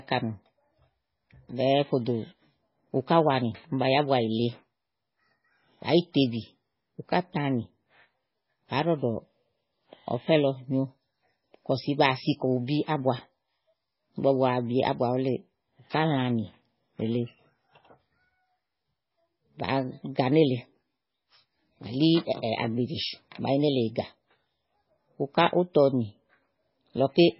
ákanù ɖɛ́ɛ́ fò dò uká úwaani úni bàá yi ábua yi le, bàá yi téèbì uká utããnì, àá ɖɔɖɔ̀ ɔfɛ́ lɔ nyo kɔ ɔ̀sì baa si kɔ bu bí ábua. ígbɔ bu wa bi ábua wuléè, uká úlãnì èle bàá ga nélèe à na lí àgbèɖì à nàá yi nélèe yì gà. uká útɔɔni èle lɔké